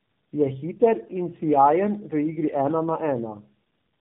Je hiter in sijajen v igri ena na ena.